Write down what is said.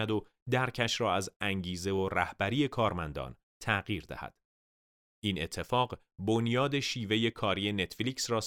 و درکش را از انگیزه و رهبری کارمندان تغییر دهد. این اتفاق بنیاد شیوه کاری نتفلیکس را